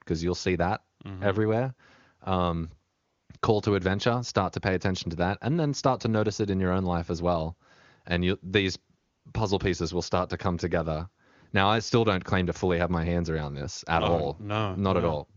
because you'll see that mm-hmm. everywhere. Um, call to adventure, start to pay attention to that, and then start to notice it in your own life as well. And you, these puzzle pieces will start to come together. Now, I still don't claim to fully have my hands around this at no, all. No, not no. at all.